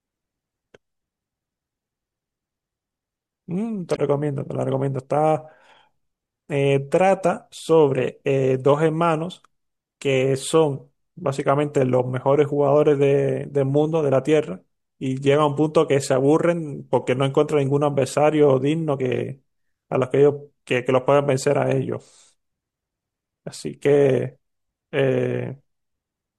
Mm, te recomiendo, te la recomiendo. Está, eh, trata sobre eh, dos hermanos que son básicamente los mejores jugadores de- del mundo, de la Tierra, y llega a un punto que se aburren porque no encuentran ningún adversario digno que, a los que ellos que, que los puedan vencer a ellos. Así que eh,